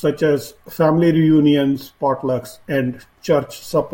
such as family reunions, potlucks and church suppers.